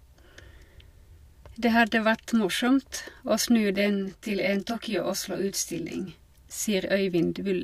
Det hadde vært morsomt å snu den til en "Tokyo-Oslo-utstilling" , sier Øyvind